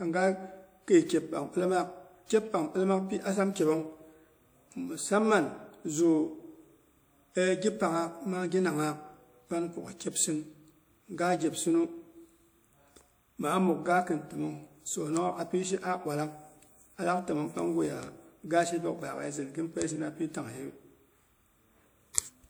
kang ga khi kyep pang bilemaak pi azam kebong. Musaman zuu ehgi panghaak mang gi nanghaak panko ghi kebsin ga gyepsinu maa mukga təmonghaak a pishe tomyiyak ah bwallangi ga shepyok baakyeizin gin pyesina api taangyeiyu